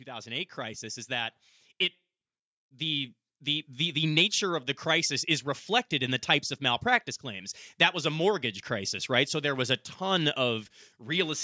2008 crisis is that it the the, the the nature of the crisis is reflected in the types of malpractice claims. That was a mortgage crisis, right? So there was a ton of real